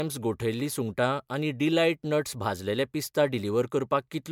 गोठयल्ली सुंगटां आनी delight nuts भाजलेले पिस्ता डिलिव्हर करपाक कितलो